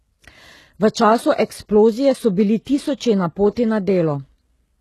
V času eksplozije so bili tisoči na poti na delo.